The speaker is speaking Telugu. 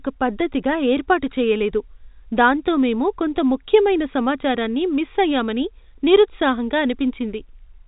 ఒక పద్ధతిగా ఏర్పాటు చెయ్యలేదు, దాంతో మేము కొంత ముఖ్యమైన సమాచారాన్ని మిస్ అయ్యామని నిరుత్సాహంగా అనిపించింది.